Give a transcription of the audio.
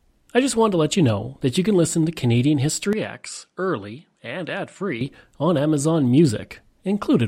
I just wanted to let you know that you can listen to Canadian History X early and ad free on Amazon Music, included